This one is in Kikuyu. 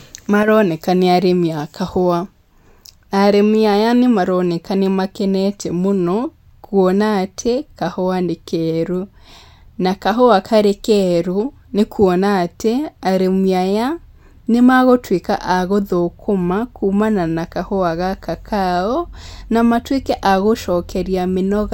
maroneka nĩ arĩmi a kahũa, na arĩmi aya nĩ maroneka ni makenete mũno nĩ kuona atĩ kahũa karĩ keru. Na kahũa karĩ keru nĩ kuonania atĩ arĩmi aya nĩ megũtuĩka a gũthũkũma kuumana na kahũa gaka kao, na matuĩke a gũcokeria mĩnoga